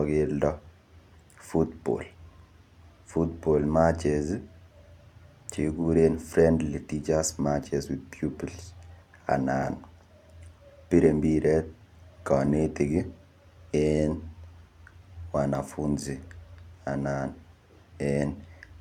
keldo football. Football matches che kiguren friendly just matches with pupils anan bire mbiret konetik en wanafunzi anan en